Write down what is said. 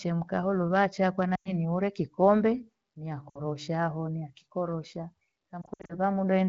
hololo vacha kwenyani niwore kikombe niyakoroshaho nia kikorosha na mkolealeva mondo ende